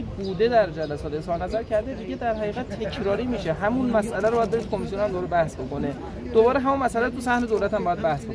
بوده در جلسات اظهار نظر کرده دیگه در حقیقت تکراری میشه همون مسئله رو باید کمیسیون هم دوباره بحث بکنه دوباره همون مسئله تو صحن دولت هم باید بحث